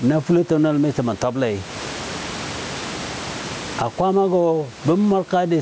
na fulotəm nəl miso mə twablei a kwaamagɔ bə mʊrka diso